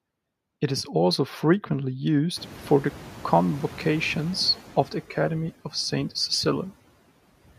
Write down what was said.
It is also frequently used for the Convocations of the Academy of Saint Cecilia.